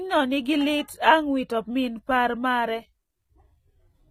no nigi lit ang wito min par mare